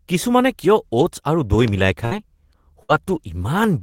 কিছুমানে কিয় অ'টছ্ আৰু দৈ মিলাই খায়? সোৱাদটো যে ইমান